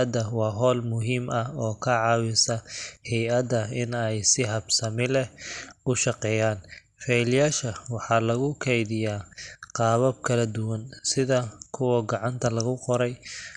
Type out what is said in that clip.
waa hawl muhiim ah oo ka caawisa hay’ada inay si habsami leh u shaqeeyaan. Faylasha waxaa lagu kaydiyaa qaabab kala duwan, sida kuwa gacanta lagu qoro,